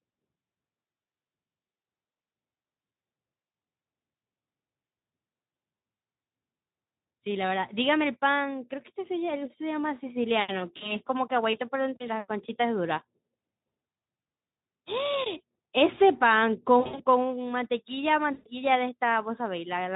Sí, la verdad. Dígame el pan, creo que este se, ll- se llama siciliano, que es como que aguaito por entre las conchitas duras. Ese pan con, con mantequilla, mantequilla de esta, vos sabéis, la, la